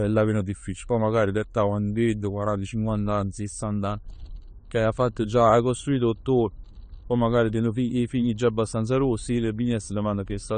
là vene 'o difficile. Pò magari quant tien quarant, cinquant, sissant'ann che 'a fatt già, 'a costruito 'o tuoj, poj magari tien 'e figli, 'e figli già abbastanza gruoss e chill pigliano e se ne vanno p' 'e strade